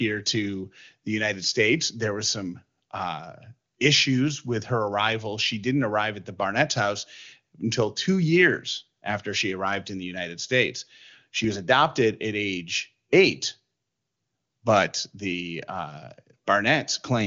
here to the united states there was some uh, issues with her arrival she didn't arrive at the barnett's house until two years after she arrived in the united states she was adopted at age eight but the uh, barnett's claim